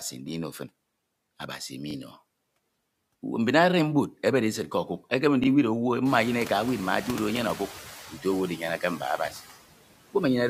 ndino fin Enye minoho, mbin animbud ebere esid ke okuk, ekeme ndimum eyin eka ewid ina otudo enyene ọkuk uto owu oro inyeneke mbak Abasi, owu emi enyenede